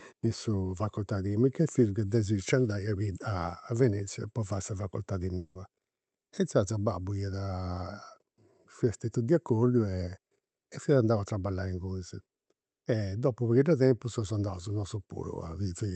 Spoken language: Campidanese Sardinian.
in sa facoltadi de chimica e fisica de si nci andai a bivi a Venezia po fai sa facoltadi. E inzaras babbu iat, fia stetiu diacordiu e fiat andau a traballai ingunis. Dopu una pariga 'e tempus seus andaus nosu puru a